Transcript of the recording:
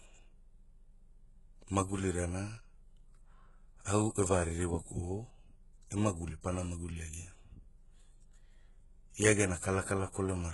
magulirana, au e va ririwakuo, e maguli pana maguli agia, ia gena kalakala kolemara,